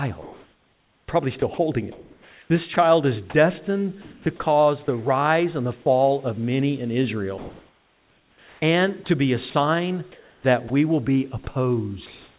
child, probably still holding it, this child is destined to cause the rise and the fall of many in Israel and to be a sign that we will be opposed.